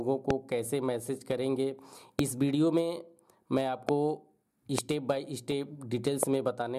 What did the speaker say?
लोगों को कैसे मैसेज करेंगे इस वीडियो में मैं आपको स्टेप बाय स्टेप डिटेल्स में बताने